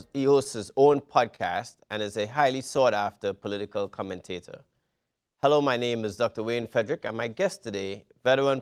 he hosts his own podcast and is a highly sought after political commentator. Hello, my name is Dr. Wayne Frederick, and my guest today, veteran